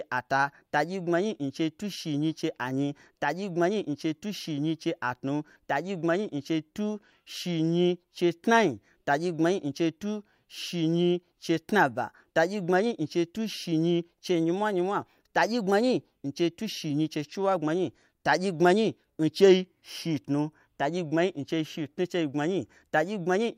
Tagyi gbmanyi n chei tu shi nyi chei ata. Tagyi gbmanyi n chei tu shi nyi chei anyi. Tagyi gbmanyi n chei tu shi nyi chei atnu. Tagyi gbmanyi n chei tu shi nyi chei tnai. Tagyi gbmanyi n chei tu shi nyi chei tnaba. Tagyi gbmanyi nchei tu shi nyi chei nyimwanyimwa. Tagyi gbmanyi n chei tu shi nyi chei chiwagbmanyi, tagyi gbmanyi n chei shitnu. Tagyi gbmanyi n chei shitnu chei gbmanyi. Tagyi gbmanyi